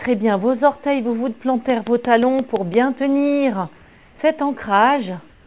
ancrez bien vos orteils, vous voûtes plantaires, vos talons pour bien tenir cet ancrage.